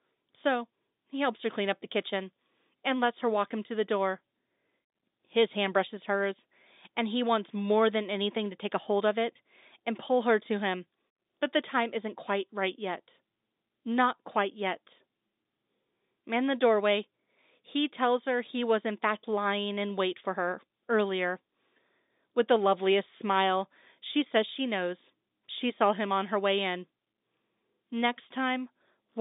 So he helps her clean up the kitchen and lets her walk him to the door. His hand brushes hers, and he wants more than anything to take a hold of it and pull her to him. But the time isn't quite right yet. Not quite yet. In the doorway, he tells her he was in fact lying in wait for her earlier with the loveliest smile, she says she knows. She saw him on her way in. Next time,